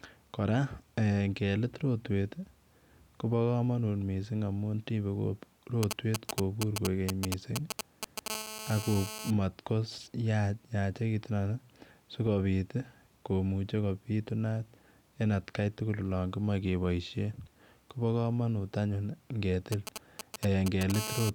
koraa ngelit rotwet Koba kamanut mising amun amun rotwet kobur koigeny mising atmakoyachekitun sikobit komuche kobitunat en atkai tugul en olon kimache akomae kebaishen akoba kamanut anyun ngetil en gelit